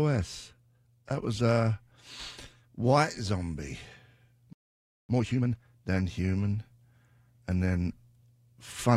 KLOS. That was a white zombie, more human than human. And then Thunder